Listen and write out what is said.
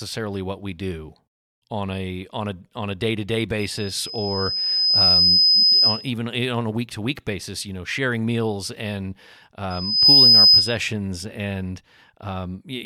necessarily what we do on a on a on a day to day basis or um, on even on a week to week basis. You know, sharing meals and um, pooling our possessions and um, you,